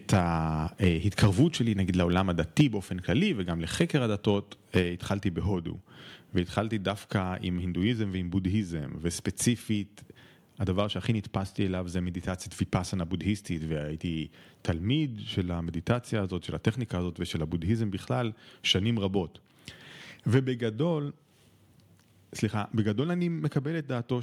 את ההתקרבות שלי נגיד לעולם הדתי באופן כללי וגם לחקר הדתות התחלתי בהודו. והתחלתי דווקא עם הינדואיזם ועם בודהיזם, וספציפית, הדבר שהכי נתפסתי אליו זה מדיטציית ויפאסנה בודהיסטית, והייתי תלמיד של המדיטציה הזאת, של הטכניקה הזאת ושל הבודהיזם בכלל, שנים רבות. ובגדול, סליחה, בגדול אני מקבל את דעתו